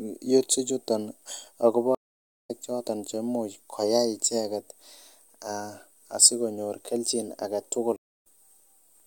youths ichuton akopo choton cheimuch koyai icheken asikonyor kelchin agetugul.